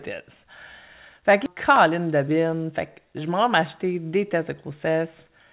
is. Fait que Colin Debin. Fait que je m'en m'acheter des tests de grossesse.